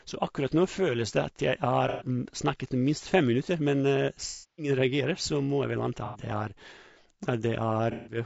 Så akkurat nå føles det at jeg har snakket i minst fem minutter, men ingen reagerer, så må jeg vel anta at det er at det er